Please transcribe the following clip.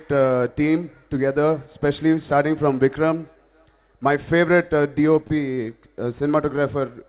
uh, team together, especially starting from Vikram. My favorite uh, DOP uh, cinematographer,